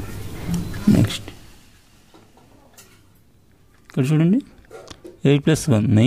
next ఇక్కడ చూడండి eight plus one